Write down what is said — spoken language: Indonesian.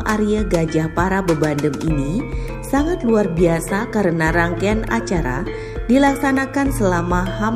Arya Gajah Para Bebandem ini sangat luar biasa karena rangkaian acara dilaksanakan selama